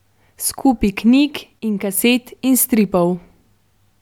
S kupi knjig in kaset in stripov.